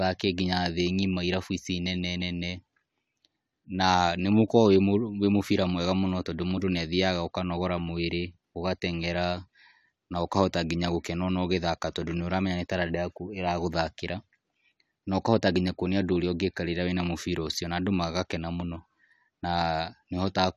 ũthake nginya thĩ ng'ima irabu ici nene nene. Na nĩ mũkorogwo wĩ mũbira mwega mũno, tondũ mũndũ nĩathiaga ũkanogora mwĩrĩ, ũgateng'era, na ũkahota nginya ona gũkena ngina ũgĩthaka tondũ nĩ ũramenya nĩ taranda yaku ĩragũthakĩra. Na ũkahota nginya kuonia andũ ũrĩa ũngĩka rĩrĩa wĩna mũbira ũcio na andũ magakena mũno. Na nĩ ũhotataga